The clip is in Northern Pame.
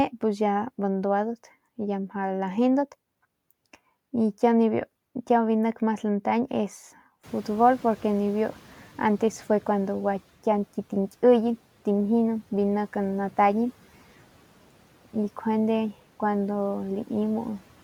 pus ya bandua taljeung y kia nibiu nik mas lantañ es futbol porque nibiu antes fue kun kiaun gua kitiñkiy tamjinan biu nik natañin y njuande lai muu y